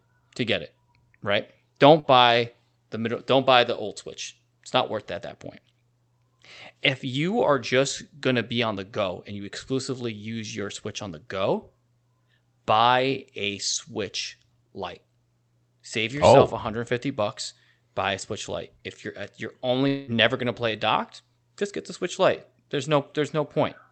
to get it, right? Don't buy the middle. Don't buy the old Switch. It's not worth it at that point. If you are just gonna be on the go and you exclusively use your Switch on the go, buy a Switch Lite. Save yourself oh. 150 bucks. Buy a Switch Lite. If you're at, you're only never gonna play a docked, just get the Switch Lite. There's no there's no point,